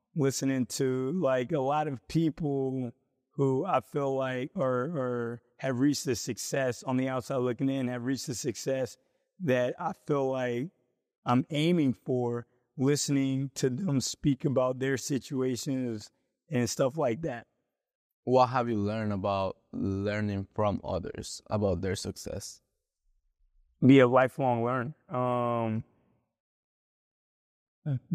listening to like a lot of people who I feel like are or have reached the success on the outside looking in, have reached the success that I feel like I'm aiming for, listening to them speak about their situations and stuff like that what have you learned about learning from others about their success? Be a lifelong learner. Um,